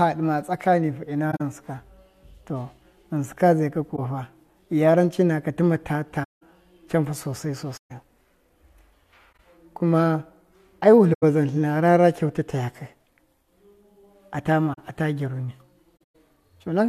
fa ɗɨma tsakanifu ɨna ghɨnsɨ ka to ghɨnsɨ ka ze ka ku wafa yaranci nakaka fa tima ta ta canfu sosai sosayu kuma ai wutlɨ bazan tlɨna rara kyautata yakɨ, ata ma ata gyaruni,